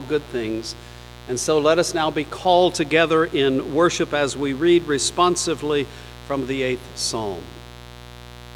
good things. And so let us now be called together in worship as we read responsively from the eighth psalm.